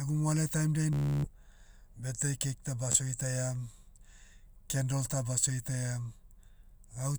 egu moale taim'diai birthday cake ta baso itaiam, candle ta baso itaiam, gauta